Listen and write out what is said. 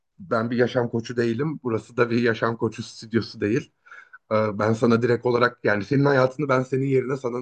Ben bir yaşam koçu değilim. Burası da bir yaşam koçu stüdyosu değil. Ee, Ben sana direkt olarak yani senin hayatını ben senin yerine sana,